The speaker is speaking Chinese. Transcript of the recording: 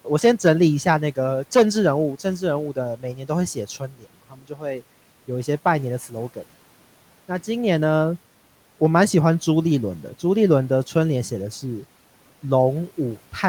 我先整理一下那个政治人物，政治人物的每年都会写春联嘛，他们就会有一些拜年的 slogan。那今年呢，我蛮喜欢朱立伦的，朱立伦的春联写的是“龙舞探